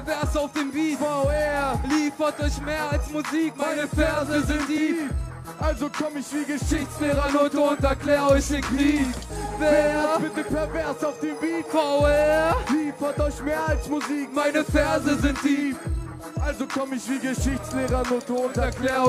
pervers auf dem Beat? VR liefert euch mehr als Musik, meine Verse sind deep. Also komm ich wie Geschichtslehrer Note und erklär euch den Krieg. Wer bitte pervers auf dem Beat? VR liefert euch mehr als Musik, meine Verse sind deep. Also komm ich wie Geschichtslehrer Noto und erklär